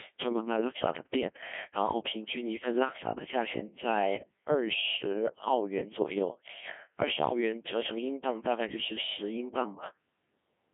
专门卖拉萨的店，然后平均一份拉萨的价钱在二十澳元左右，二十澳元折成英镑大概就是十英镑吧。